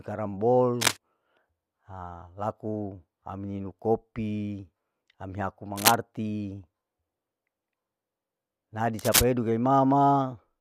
karambol, haa laku aminu kopi, ami aku mangarti nahadi sapeduke mama,